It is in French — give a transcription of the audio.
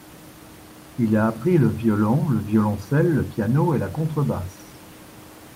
Il a appris le violon, le violoncelle, le piano et la contrebasse.